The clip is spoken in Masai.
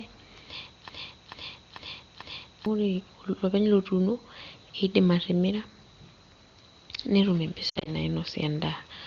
, ore olopeny otuuno naa kidim atimira netum impisai nainosie